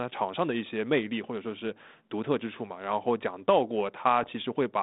他场上的一些魅力或者说是独特之处嘛，然后讲到过他其实会把